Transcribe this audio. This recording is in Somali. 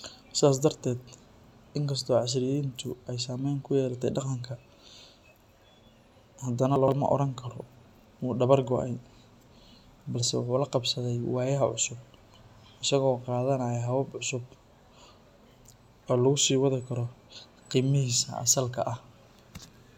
Sidaas darteed, inkastoo casriyeyntu ay saameyn ku yeelatay dhaqanka, haddana looma oran karo wuu dabar go’ay, balse wuxuu la qabsaday waayaha cusub isagoo qaadanaya habab cusub oo lagu sii wadi karo qiimihiisa asalka ah.